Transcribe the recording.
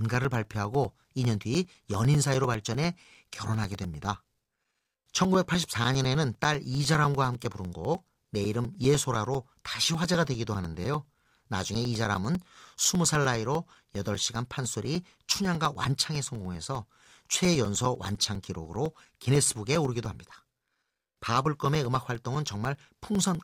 연가를 발표하고 2년 뒤 연인 사이로 발전해 결혼하게 됩니다. 1984년에는 딸 이자람과 함께 부른 곡 내 이름 예소라로 다시 화제가 되기도 하는데요. 나중에 이자람은 20살 나이로 8시간 판소리 춘향과 완창에 성공해서 최연소 완창 기록으로 기네스북에 오르기도 합니다. 바블껌의 음악 활동은 정말 풍선껌의